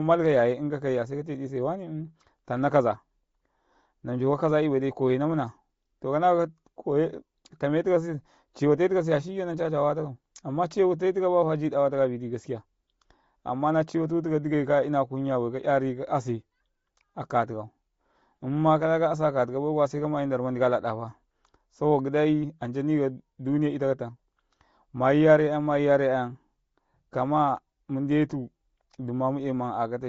malka yaye in kakakaiyase ka tadise wane um tana kaza na NAaka kazaibai ciwatena mana to kana ciwate tikabaya shikenan caca waya takau. Amma ciwate tikabaya jiɗa wataka biti jire. Amma naciwatu tikau, ka ina cawabaiba ka 'yari ka'ase aka tikau, imma kada kala asaaka tika bai kuwa se kamayi ndara mankalaɗata. Saboka gidai anca mikau yare ayam kama mundetu dumma mu 'yai mam akata